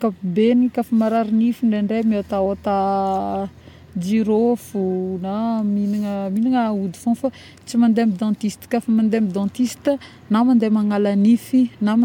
ankapobegny ka fa marary nify, ndraindray miotaota girofle na mignana aôdy fogna fa tsy mandeha amin'ny dentiste, ka fa mandeha dentiste na mandeha mangala nify na